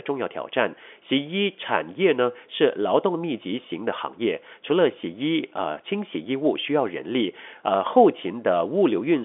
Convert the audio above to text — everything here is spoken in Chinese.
重要挑战。洗衣产业呢是劳动密集型的行业，除了洗衣呃清洗衣物需要人力，呃，后勤的物流运